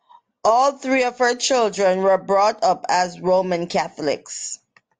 All three of her children were brought up as Roman Catholics.